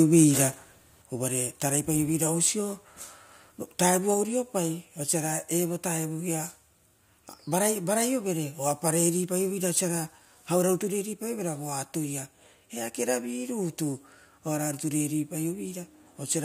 veira, uvare tarai paio veira oisio vuta uriopa oisio ra evo vutaia varaiovere oapa vatatopoiovere ekaeravi rutu oara rutu vatatopopaiovera